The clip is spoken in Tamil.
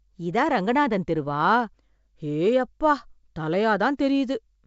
இதான் ரங்கநாதன் தெருவா... ஏயப்பா... தலையாதான் தெரியுது...